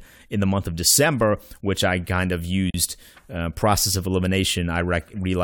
in the month of December, which I kind of used uh, process of elimination. I rec- realized